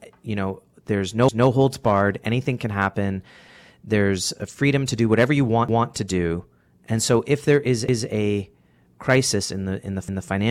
you know there's no holds barred anything can happen there's a freedom to do whatever you want to do and so if there is a crisis in the in the financial